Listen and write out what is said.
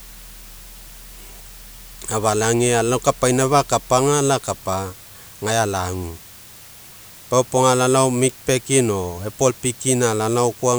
Afalagea, alalao kapaina fakapaga, alakapa gae alagu meat packing or apple picking alalao koa